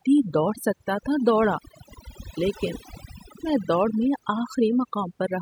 جلدی دوڑ سکتا تھا دوڑا لیکن میں دوڑ میں آخری مقام پر رہا۔